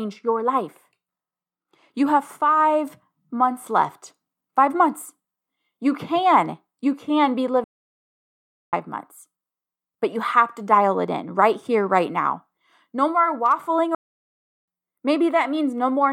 your life. You have five months left. Five months. You can you can be living five months, but you have to dial it in right here, right now. No more waffling Maybe that means no more